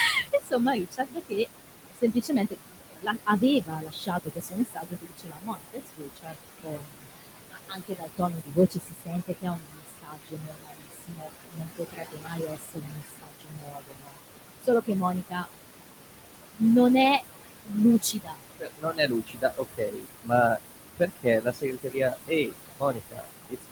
insomma Richard che semplicemente mm, la- aveva lasciato questo messaggio che diceva Monica, it's Richard, call me. Ma anche dal tono di voce si sente che è un messaggio normalissimo, non potrebbe mai essere un messaggio nuovo, no? Solo che Monica non è lucida. Per, non è lucida, ok, ma perché la segreteria, ehi Monica, it's Richard,